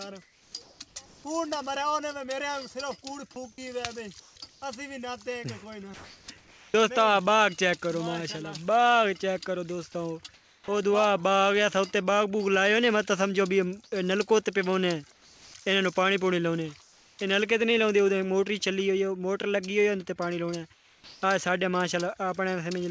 यार कूड़ ना मरे ओने में मेरे सिर्फ कूड़ फूकी वे बे असि भी नाते है कोई ना दोस्तों बाग चेक करो माशा बाग चेक करो दोस्तों ओ दुआ बाग ऐसा उत्ते बाग बूग लाए ने मत समझो भी नलको पे बोने इन्हें पानी पुनी लाने नलके तो नहीं लाते मोटरी चली हुई मोटर लगी हुई उन्हें पानी लाने आ साढ़े माशा अपने समझ